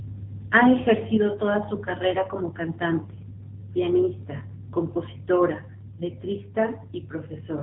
Ha ejercido toda su carrera como cantante, pianista, compositora, letrista y profesora.